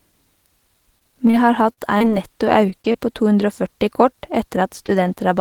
Me har hatt ein netto auke på tohundreogførti kort etter at studentrabatten